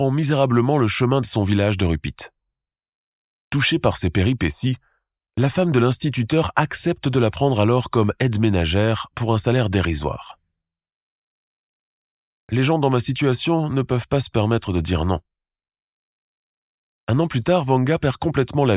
misérablement le chemin de son village de Rupit. Touchée par ses péripéties, la femme de l'instituteur accepte de la prendre alors comme aide ménagère pour un salaire dérisoire. Les gens dans ma situation ne peuvent pas se permettre de dire non. Un an plus tard, Vanga perd complètement la